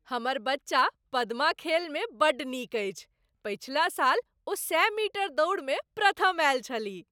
हमर बच्चा पद्मा खेलमे बड्ड नीक अछि। पछिला साल ओ सए मीटर दौड़मे प्रथम आयल छलीह।